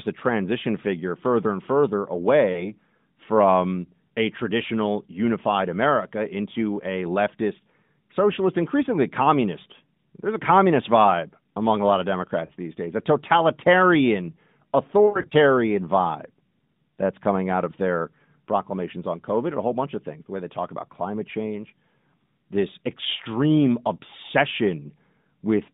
a transition figure further and further away from a traditional unified America into a leftist, socialist, increasingly communist. There's a communist vibe among a lot of Democrats these days, a totalitarian authoritarian vibe that's coming out of their proclamations on COVID and a whole bunch of things. The way they talk about climate change, this extreme obsession with